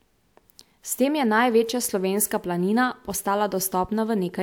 S tem je največja slovenska planina postala dostopna v nekaj